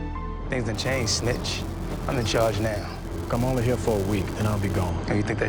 Things done changed, snitch. I'm in charge now. I'm only here for a week, then I'll be gone. Oh, you think that